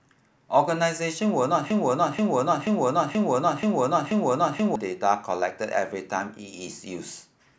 organisation will not data collected every time it is used